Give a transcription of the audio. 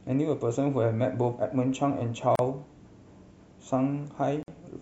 I knew a person who has met both Edmund Cheng and Chow Sau Hai